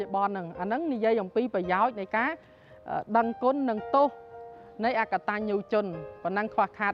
ុប្បន្នហ្នឹងអាហ្នឹងនិយាយអំពីប្រយោជន៍នៃការដឹងគុណនិងទោសនៃអកតញ្ញូជនប៉ុណ្ណឹងខ្វះខាត